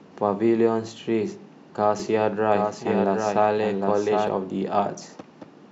Pavilion Streets Cassia Drive and Lasalle College of the Arts